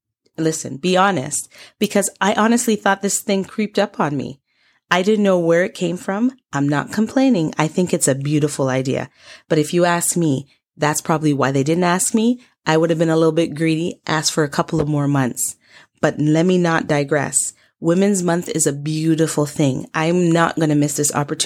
Listen, be honest, because I honestly thought this thing creeped up on me. I didn't know where it came from. I'm not complaining. I think it's a beautiful idea. But if you ask me, that's probably why they didn't ask me. I would have been a little bit greedy, asked for a couple of more months. But let me not digress. Women's Month is a beautiful thing. I'm not going to miss this opportunity